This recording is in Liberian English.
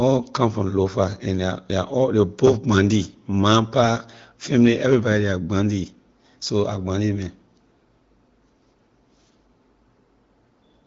all come from lofa and they are they are all ley both gbandi ma pa family everybody ley are gbandi so I gbandi man.